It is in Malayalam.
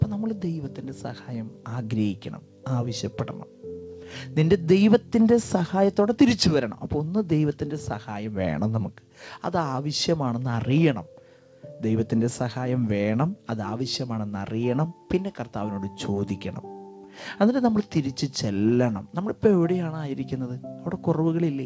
അപ്പോൾ നമ്മൾ ദൈവത്തിൻ്റെ സഹായം ആഗ്രഹിക്കണം ആവശ്യപ്പെടണം നിൻ്റെ ദൈവത്തിൻ്റെ സഹായത്തോടെ തിരിച്ചു വരണം അപ്പോൾ ഒന്ന് ദൈവത്തിൻ്റെ സഹായം വേണം നമുക്ക് അത് ആവശ്യമാണെന്ന് അറിയണം ദൈവത്തിൻ്റെ സഹായം വേണം അത് ആവശ്യമാണെന്ന് അറിയണം പിന്നെ കർത്താവിനോട് ചോദിക്കണം എന്നിട്ട് നമ്മൾ തിരിച്ച് ചെല്ലണം നമ്മളിപ്പോൾ എവിടെയാണ് ആയിരിക്കുന്നത് അവിടെ കുറവുകളില്ലേ